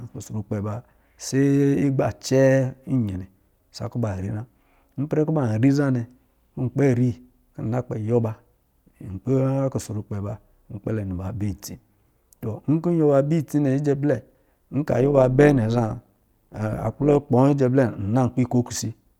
kusrukpɛ ba se igba cɛɛ iyɛnɛ sakɔ̄ ba rina ipɛrɛ kɔ̄ ban riza nnɛ kɔ̄ nkpɛ kpɛlɛ ni babɛ itsi iblɛ nna nkpi ikɔ kisi